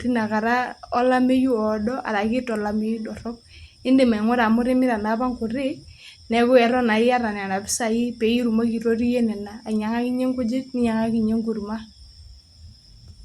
enkae